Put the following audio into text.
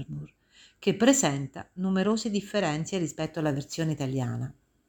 che presenta numerose differenze rispetto alla versione italiana.